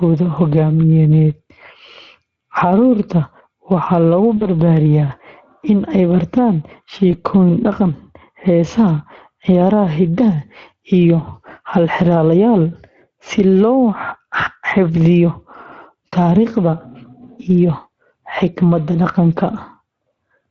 hogaamineed. Carruurta Kikuyu waxaa lagu barbaariyaa in ay bartaan sheekooyinka dhaqanka, heesaha, ciyaaraha hidaha, iyo halxiraalayaal si loo xifdiyo taariikhda iyo xikmadda dhaqanka.